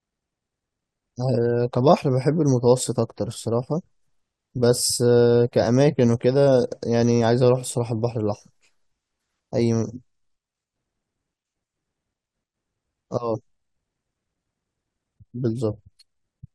آه كبحر بحب المتوسط اكتر الصراحه بس آه كاماكن وكده يعني عايز اروح الصراحه البحر الاحمر اي م- اه بالظبط